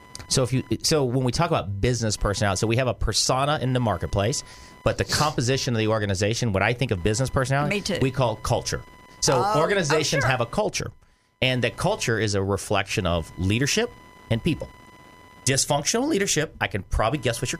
So if you so when we talk about business personality, so we have a persona in the marketplace, but the composition of the organization, what I think of business personality, we call culture. So oh, oh, organizations oh, sure. have a culture, and that culture is a reflection of leadership and people dysfunctional leadership, I can probably guess what your